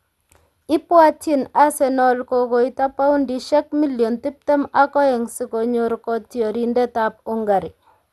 Ibwatjin Arsenal kokoito paundisiek million tiptem ak oeng si konyor kotiorindetab Hungary